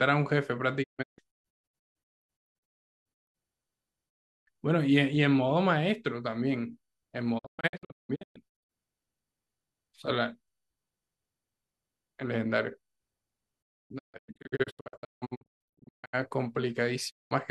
a un jefe prácticamente. Bueno, y, en- y en modo maestro también. En modo maestro también. O sea, la- el legendario. Nada, yo creo que eso va a estar aún más complicadísimo, más que